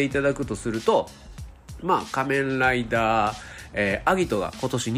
いただくとするとまあ仮面ライダー、えー、アギトが今年